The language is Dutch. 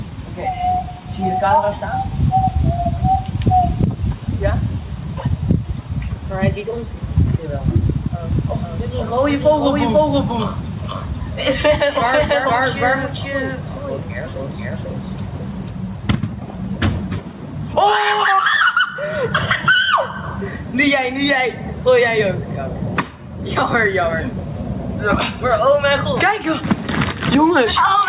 staan? Ja? Maar hij ziet ons Jawel. Oh, oh, dit is een rode vogelboek. waar, waar moet je gooien? Gewoon ergens. Oh! nu jij, nu jij. Gooi jij ook. Jammer, jammer. Maar oh mijn god. Kijk joh. Jongens. Oh